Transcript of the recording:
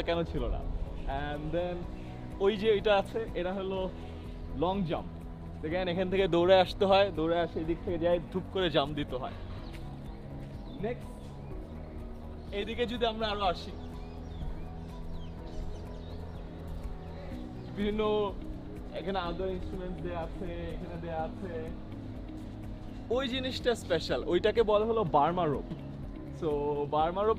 কেন ছিল না অ্যান্ড দেন ওই যে এটা আছে এটা হলো লং জাম্প দেখেন এখান থেকে দৌড়ে আসতে হয় দৌড়ে আসে এদিক থেকে যাই ধূপ করে জাম্প দিতে হয় নেক্সট এইদিকে যদি আমরা আরও আসি বিভিন্ন এখানে আদার ইনস্ট্রুমেন্টস দেওয়া আছে এখানে দেওয়া আছে ওই জিনিসটা স্পেশাল ওইটাকে বলা হলো বার্মা রোপ সো বার্মা রোপে